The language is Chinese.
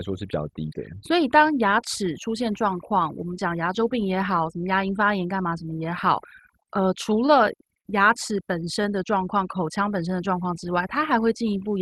说是比较低的？所以当牙齿出现状况，我们讲牙周病也好，什么牙龈发炎干嘛什么也好，呃，除了牙齿本身的状况、口腔本身的状况之外，它还会进一步